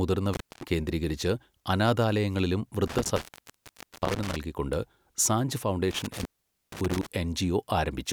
മുതിർന്നവരെയും കേന്ദ്രീകരിച്ച് അനാഥാലയങ്ങളിലും നൽകിക്കൊണ്ട് Sanjh foundation NGO ആരംഭിച്ചു.